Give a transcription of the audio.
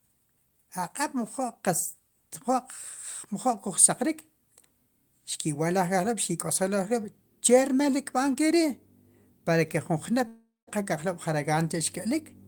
Aq'ab' mjoq q'atz mjoq kusaqrik xkiwalaj ke ajk'lob' xkikosjelul ke ak'lob' chermel ri kb'ankeri para ke jun jno'b' qake ajk'lob' jaragant xkelik